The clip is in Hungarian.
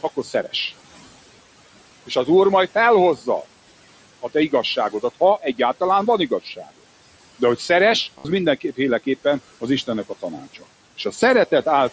akkor szeres. És az Úr majd felhozza a te igazságodat, ha egyáltalán van igazságod. De hogy szeres, az mindenféleképpen az Istennek a tanácsa. És a szeretet által